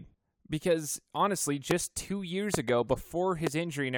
because honestly, just two years ago, before his injury and